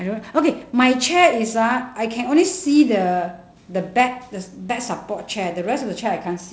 I do~ okay my chair is ah I can only see the the back the s~ back support chair the rest of the chair I can't